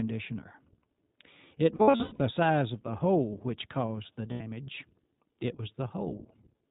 conditioner. It wasn't the size of the hole which caused the damage, it was the hole.